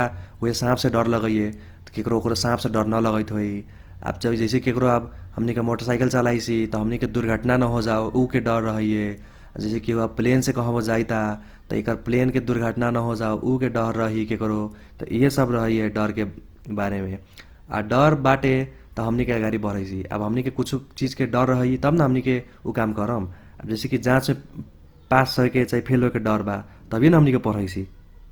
उइहे सांपसे डर लगैये । त केक्रो ओक्रो सांपसे डर न लगैत होइ, आब जैसे केक्रो आब हमनीके मोटरसाइकल चलाइसी त हमनीके दुर्घटना न होजाओ उके डर रहैये । जैसे केहु आब प्लेनसे कहबो जाइता त एकर प्लेनके दुर्घटना न होजाओ उके डर रही केक्रो त इहे सब रहैये डरके बारेमे । आ डर बाटे त हमनीके आगारी बढैसि । आब हमनिके कुछो चिजके डर रही तब न हमनीके उ काम करम, जैसे कि जाचमे पास होएके चाही फेल होएके डर बा तभिए न हमनीके पढैसि ।